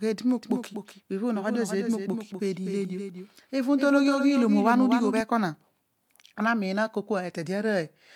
eedi mekpho arogy inoghe zeedi mokpoki peedi ile olio, even tologhi oghiloom obho ana udigh bho ekoma aminamiin na kol kua etede arooy